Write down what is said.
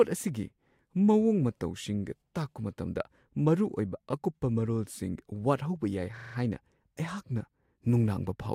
ꯑꯁꯤꯒꯤ ꯃꯋꯣꯡ -ꯃꯇꯧꯁꯤꯡ ꯇꯥꯛꯄ ꯃꯇꯝꯗ ꯃꯔꯨꯑꯣꯏꯕ ꯑꯀꯨꯞꯄ ꯃꯔꯣꯜꯁꯤꯡ ꯋꯥꯠꯍꯧꯕ ꯌꯥꯏ ꯍꯥꯏꯅ ꯑꯩꯍꯥꯛꯅ ꯅꯨꯡꯅꯥꯡꯕ ꯐꯥꯎꯋꯤ